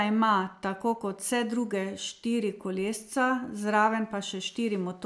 ima, tako kot vse druge, štiri kolesca, zraven pa še štiri